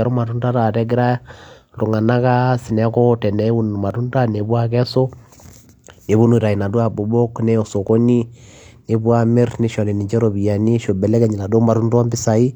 ormatunda taata egira iltungana aas neku ore esiai ormatunda nepuo aakesu nepuo taa abob neya osikoni nepuo aamir neishori ninche ropiyiani ashu eibelekeny laduo matunda opisai